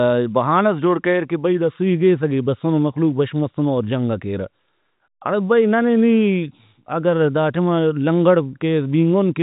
بہانہ ئس جوڑ کریر کہ بھئی دا سوئی گیس ئکہ بسنو مخلوق بش مسنو اور جنگ کیرہ اڑے بھئی ننے نی اگر دا ٹائما لنگڑ کیس بینگُن